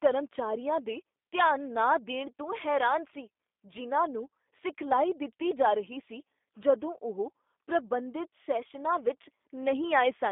ਕਰਮਚਾਰੀਆਂ ਦੇ ਧਿਆਨ ਨਾ ਦੇਣ ਤੋਂ ਹੈਰਾਨ ਸੀ ਜਿਨ੍ਹਾਂ ਨੂੰ ਸਿਖਲਾਈ ਦਿੱਤੀ ਜਾ ਰਹੀ ਸੀ ਜਦੋਂ ਉਹ ਪ੍ਰਬੰਧਿਤ ਸੈਸ਼ਨਾਂ ਵਿੱਚ ਨਹੀਂ ਆਏ ਸਨ।